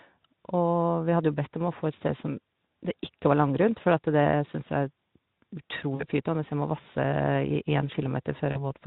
Og vi hadde jo bedt om å få et sted som det ikke var langgrunt, fordi at det syns jeg er utrolig pyton, hvis jeg må vasse i én kilometer før våt